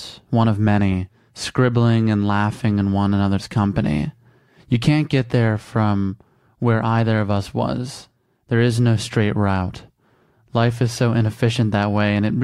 one of many, scribbling and laughing in one another's company. You can't get there from where either of us was. There is no straight route. Life is so inefficient that way, and it